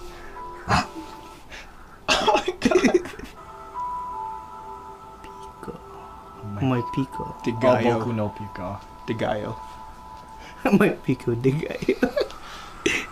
Pico. De Gallo. Oh, no Pico. De Gallo. I might Pico de Gallo.